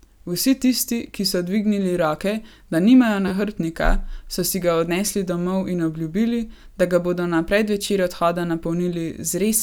Vsi tisti, ki so dvignili roke, da nimajo nahrbtnika, so si ga odnesli domov in obljubili, da ga bodo na predvečer odhoda napolnili z res